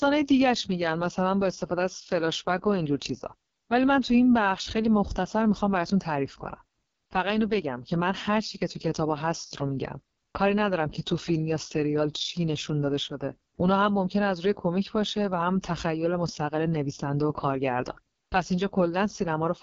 دیگهش میگن مثلا با استفاده از فلاشبک و اینجور چیزا ولی من تو این بخش خیلی مختصر میخوام براتون تعریف کنم فقط اینو بگم که من هر چی که تو کتابا هست رو میگم کاری ندارم که تو فیلم یا سریال چی نشون داده شده اونا هم ممکن از روی کمیک باشه و هم تخیل مستقل نویسنده و کارگردان پس اینجا کلا سینما رو